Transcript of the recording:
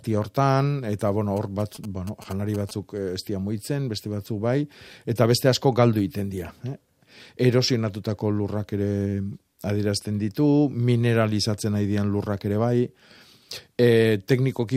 hortan, eta bueno, hor bat, bueno, janari batzuk eh, ez dia muitzen, beste batzuk bai, eta beste asko galdu iten dia. Eh? Erosionatutako lurrak ere adierazten ditu, mineralizatzen nahi lurrak ere bai, e, teknikoki